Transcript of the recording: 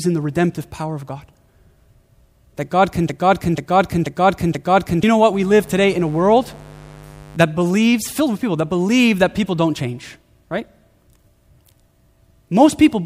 in the redemptive power of God, that God can you know what? We live today in a world that believes, filled with people that believe that people don't change, right? Most people